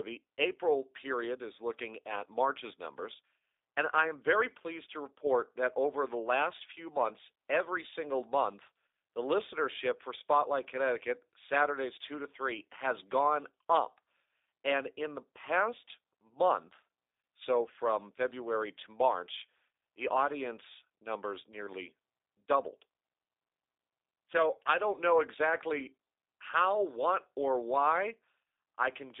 the April period is looking at March's numbers. And I am very pleased to report that over the last few months, every single month, the listenership for Spotlight Connecticut, Saturdays 2 to 3, has gone up. And in the past month, so from February to March, the audience numbers nearly doubled. So I don't know exactly how, what, or why, I can